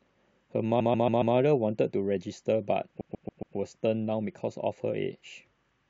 her mother wanted to register but was turned down because of her age